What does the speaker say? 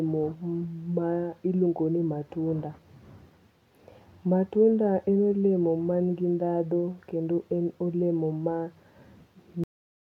mailuongo ni matunda. matunda en olemo mangi ndhandhu kendo en olemo mamio